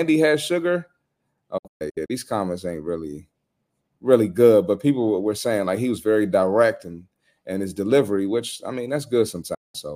has sugar? Okay, yeah, these comments ain't really, really good. But people were saying like he was very direct and and his delivery, which I mean that's good sometimes. So